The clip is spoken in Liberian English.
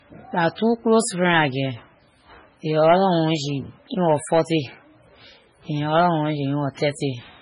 Dah two close friend I geh. Dey orda one she in her forty and dey orda one she in her thirty.